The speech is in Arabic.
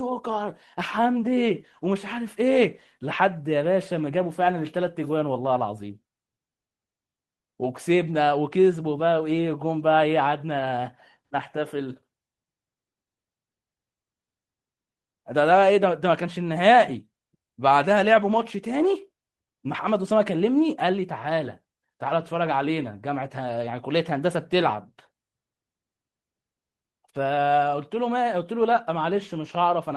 جوكر حمدي ومش عارف ايه لحد يا باشا ما جابوا فعلا الثلاث اجوان والله العظيم وكسبنا وكسبوا بقى وايه جم بقى ايه قعدنا نحتفل ده ده ايه ده, ده ما كانش النهائي بعدها لعبوا ماتش تاني محمد اسامه كلمني قال لي تعالى تعالى اتفرج علينا جامعه ه- يعني كليه هندسه بتلعب فقلت له ما قلت له لا معلش مش هعرف انا